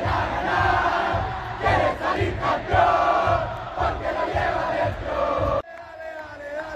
a ganar, quiere salir campeón, porque lo lleva dentro. Dale, dale,